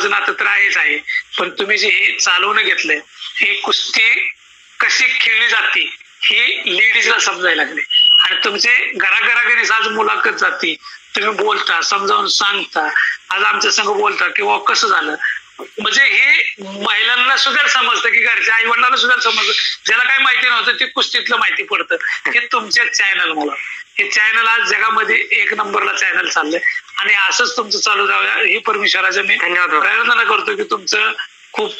नातं तर आहेच आहे पण तुम्ही जे हे चालवून घेतलंय ही कुस्ती कशी खेळली जाते ही लेडीजला समजायला लागली आणि तुमचे घराघराघरीच आज मुलाखत जाते तुम्ही बोलता समजावून सांगता आज आमच्या संघ बोलता किंवा कसं झालं म्हणजे हे महिलांना सुद्धा समजतं की घरच्या आई वडिलांना सुद्धा समजतं ज्याला काही माहिती नव्हतं ते कुस्तीतलं माहिती पडतं हे तुमच्या चॅनल मला हे चॅनल आज जगामध्ये एक नंबरला चॅनल चाललंय आणि असंच तुमचं चालू जावं हे परमेश्वराच्या मी प्रार्थना करतो की तुमचं खूप